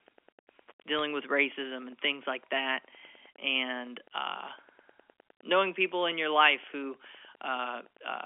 dealing with racism and things like that and uh, knowing people in your life who uh, uh,